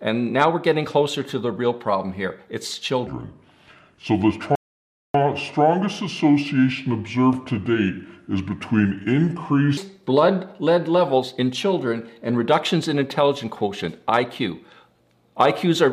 And now we're getting closer to the real problem here. It's children. So the strongest association observed to date is between increased blood lead levels in children and reductions in intelligence quotient, IQ. IQs are,